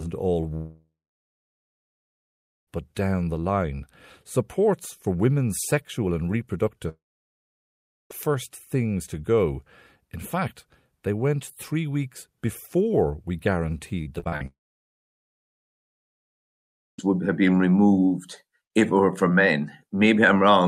and all were but down the line. Supports for women's sexual and reproductive first things to go. In fact, they went three weeks before we guaranteed the banks. would have been removed if it were for men. Maybe I'm wrong,